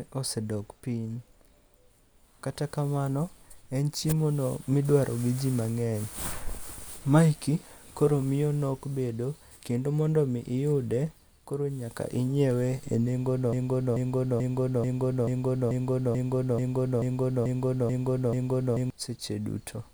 osedok piny. Kata kamano, en chiemono midwaro gi ji mang'eny. Ma eki, koro miyo nok bedo kendo mondo omi iyude, koro nyaka inyiewe e nengono seche duto.